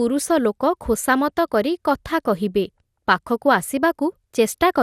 ପୁରୁଷଲୋକ, ଖୋସାମତ କରି କଥା କହିବେ, ପାଖକୁ ଆସିବାକୁ ଚେଷ୍ଟା